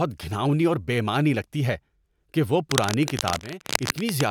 بہت گھناؤنی اور بے معنی لگتی ہے کہ وہ پرانی کتابیں اتنی زیادہ